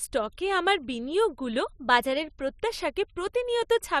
স্টকে আমার বিনিয়োগগুলো বাজারের প্রত্যাশাকে প্রতিনিয়ত